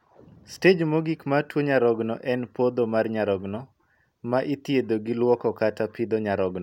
Stej mogik mar tuo nyarogno en podho mar nyarogno, ma ithiedho gi luoko kata pidho nyarogno.